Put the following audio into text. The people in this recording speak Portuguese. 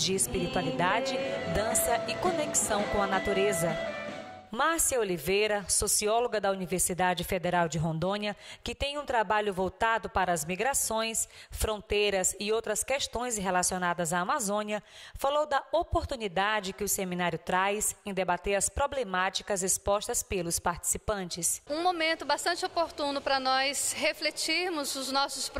de espiritualidade, dança e conexão com a natureza. Márcia Oliveira, socióloga da Universidade Federal de Rondônia, que tem um trabalho voltado para as migrações, fronteiras e outras questões relacionadas à Amazônia, falou da oportunidade que o seminário traz em debater as problemáticas expostas pelos participantes. Um momento bastante oportuno para nós refletirmos os nossos